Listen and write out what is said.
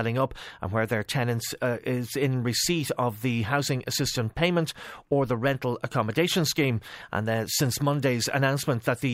up and where their tenants uh, is in receipt of the Housing Assistance Payment or the Rental Accommodation Scheme. And since Monday's announcement that the